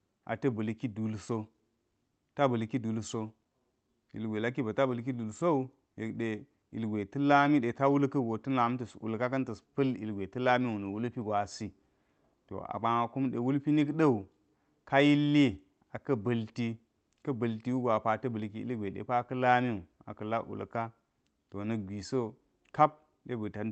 ata̱ ba̱lki dul so, ta ba̱l ki dulso ilgwe lako ba̱ta dul sowu yek ɗe ilgwe ta̱ lami ɗe ta wul ka̱ go, lami ta̱s wulka tas pa̱l ilgwe ta̱ lami wuna wulpi gwasi. To ama kumɗe wulpi nik ɗa wie ka yilli aka̱ ba̱lti, ka̱ ba̱lti wugo apata̱ ba̱l ki ilgwe depa ka̱ lamiwu, aka̱ lak wulka to nik gwi siwo kap ɗe ba̱ tantu